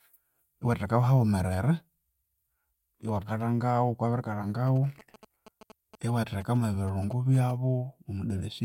iwatheka wo hawumerere iwakalhangawu, wabirikalhangawu, iwatheka mwebirungu byabu omudalasini